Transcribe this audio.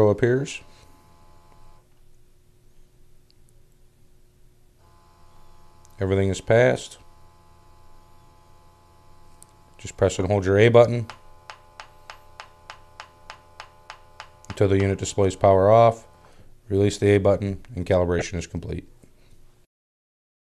appears. Everything is passed. Just press and hold your A button until the unit displays power off. Release the A button and calibration is complete.